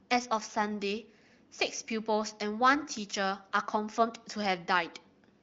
as of Sunday six pupils and one teacher are confirmed to have died